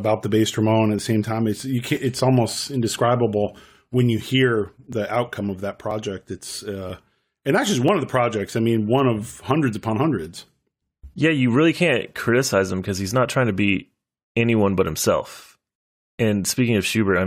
about the bass trombone at the same time it's you can't, it's almost indescribable when you hear the outcome of that project it's uh and that's just one of the projects. I mean, one of hundreds upon hundreds. Yeah, you really can't criticize him because he's not trying to be anyone but himself. And speaking of Schubert, I